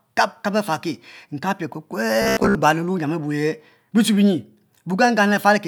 kap kap afaki nkap apie kuekue le ogbalo le bitue binyi wuganpa lafal